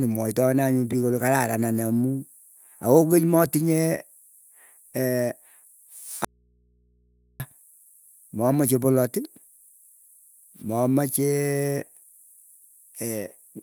ni mwaetaena anyun pik kole kararan ane amu akokokeny matinye mamache polat ii, mamache